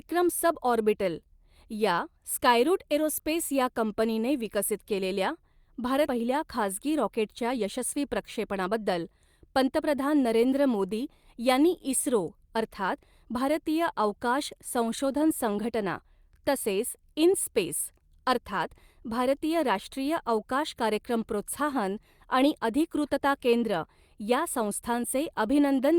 विक्रम suborbital या, स्कायरूट एरोस्पेस या कंपनीने विकसित केलेल्या, भारताच्या पहिल्या खासगी रॉकेटच्या यशस्वी प्रक्षेपणाबद्दल, पंतप्रधान नरेंद्र मोदी यांनी इस्रो, अर्थात भारतीय अवकाश संशोधन संघटना तसेच इन स्पेस अर्थात भारतीय राष्ट्रीय अवकाश कार्यक्रम प्रोत्साहन आणि अधिकृतता केंद्र या संस्थांचे अभिनंदन